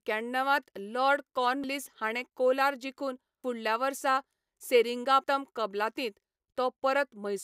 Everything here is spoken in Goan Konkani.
एक्याण्णव त लॉर्ड कॉर्नवालिस हाणें कोलार जिखून फुडल्या वर्सा सेरिंगापातम कबलातींत तो परत